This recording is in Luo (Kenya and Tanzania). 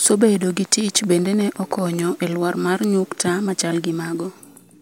koso bedo gi tich bende ne okonyo e lwar mar nyukta machal gi mago